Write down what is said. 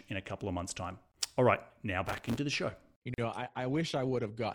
in a couple of months' time. All right, now back into the show you know I, I wish i would have gotten